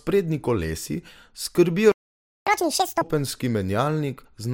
sprednji kolesi skrbi ročni šeststopenjski menjalnik z